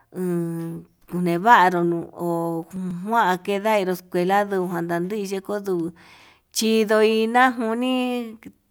an unevaru o'on njuan kendai, enduu escueka ladii yeko'o nduu chinduu ina'a njuni